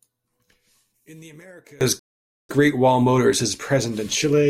In the Americas, Great Wall Motors is present in Chile,